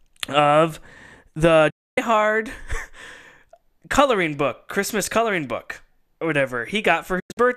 of the Hard coloring book, Christmas coloring book or whatever he got for his